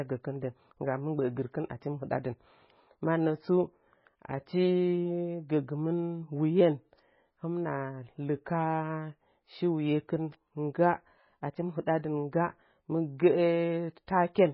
agakin dɨn gam mɨ gbə gɨrkin achi mɨ hɨɗadɨn mannatsu achi gəgɨmɨn wuyin hɨmina lika shi wuyekɨn ngga achi mɨ hɨɗaɗɨn ngga mɨ gə taken